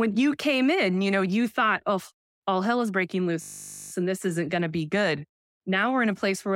when you came in, you know, you thought, oh, all hell is breaking loose and this isn't going to be good. Now we're in a place where we're